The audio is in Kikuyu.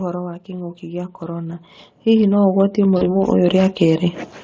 ũhoro wa kĩng'ũki gĩa Korona: hihi noũgwatio mũrĩmũ ũyũ rĩa kerĩ?